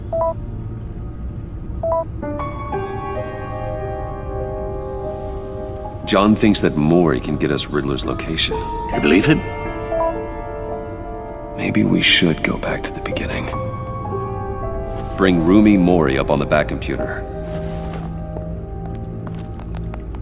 John thinks that Mori can get us Riddler's location. You believe him? Maybe we should go back to the beginning. Bring Rumi Mori up on the back computer.